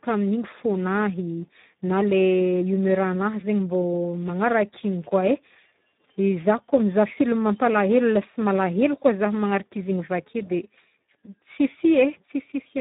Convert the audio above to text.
amin'igny fô'gnahy na le humeurgnahy zegny mbô manaraka igny koa e, izaho koa mizaha filma mampalahelo lasa malahelo koa za manaraka izy igny vakeo de tsy fy e, tsy fy